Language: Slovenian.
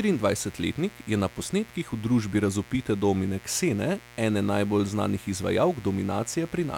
Štiriindvajsetletnik je na posnetkih v družbi razvpite domine Ksene, ene najbolj znanih izvajalk dominacije pri